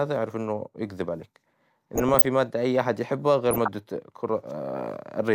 هذا إعرف إنه يكذب عليك، إنه ما في مادة أي أحد يحبها غير مادة